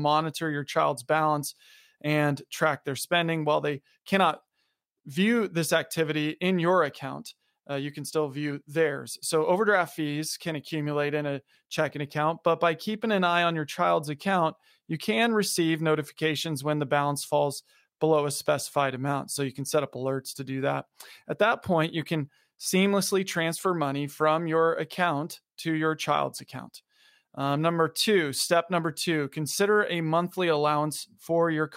monitor your child's balance and track their spending while they cannot view this activity in your account uh, you can still view theirs. So overdraft fees can accumulate in a checking account, but by keeping an eye on your child's account, you can receive notifications when the balance falls below a specified amount. So you can set up alerts to do that. At that point, you can seamlessly transfer money from your account to your child's account. Um, number two, step number two, consider a monthly allowance for your